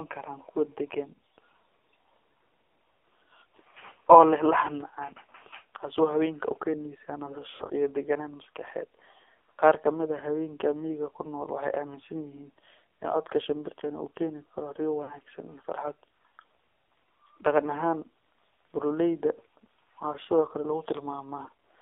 karaan kuwo deggan oo leh laxan macaan, taasoo haweenka u keenaysa nasasho iyo deganaan maskaxeed. Qaar kamid ah haweenka miyiga ku nool waxay aaminsan yihiin in codka shimbirtan uu keeni karo riyo wanaagsan iyo farxad. Dhaqan ahaan, bululeeyda waxaa sidoo kale lagu tilmaamaa